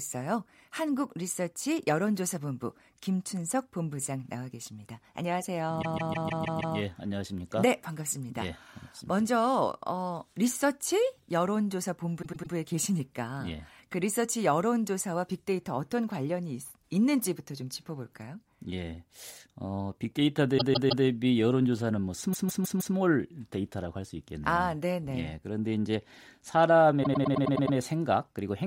준비했어요. 한국 리서치 여론조사본부 김춘석 본부장 나와 계십니다. 안녕하세요. 예, 안녕하십니까? 네, 반갑습니다. 예, 반갑습니다. 먼저 어, 리서치 여론조사본부에 계시니까 예. 그 리서치 여론조사와 빅데이터 어떤 관련이 있, 는지부터좀 짚어볼까요? 예. 어, 빅데이터 대비 여론조사는 뭐 스몰 데이터라고 할 수 있겠네요. 아, 네네. 예. 그런데 이제 사람의 생각 그리고